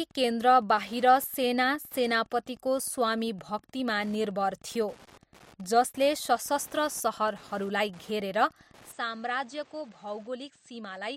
केन्द्रबाहिर सेना सेनापतिको स्वामीभक्तिमा निर्भर थियो जसले सशस्त्र सहरहरूलाई घेरेर साम्राज्यको भौगोलिक सीमालाई